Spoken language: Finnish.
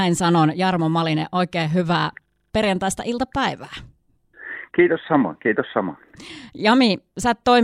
sanon Jarmo Malinen, oikein hyvää perjantaista iltapäivää. Kiitos sama, kiitos sama. Jami, sä toimit